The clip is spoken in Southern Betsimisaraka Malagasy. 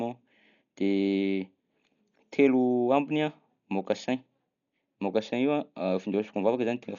de telo ambiny a mocassin, mocassin io a findôsiko mivavaka zany tegna